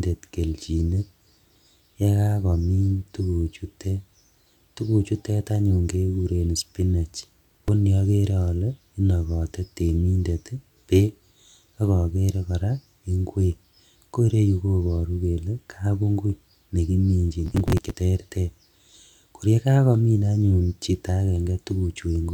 keljinet yekakomin tuguchutet, tuguchutet anyun kekuren spinach oni okere ole inokote temindet beek ak okere koraa inkwek, ko ireyu koboru kole kabungut nekiminjin inkwek cheterter, koyekakomin anyun chito agenge tuguchu en